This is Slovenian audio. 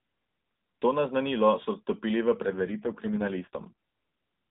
To naznanilo so odstopili v preveritev kriminalistom.